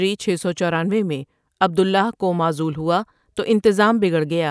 چھ سو چورانوے میں عبد اللہ کو معزول ہوا تو انتظام بگڑ گیا